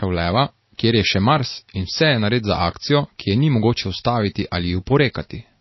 v leva, kjer je še Mars, in vse je nared za akcijo, ki je ni mogoče ustaviti ali ji oporekati.